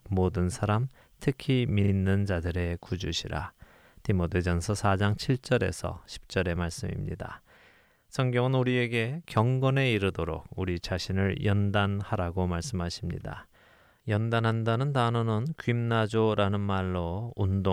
모든 사람 특히 믿는 자들의 구주시라. 디모데전서 4장 7절에서 10절의 말씀입니다. 성경은 우리에게 경건에 이르도록 우리 자신을 연단하라고 말씀하십니다. 연단한다는 단어는 귐나조라는 말로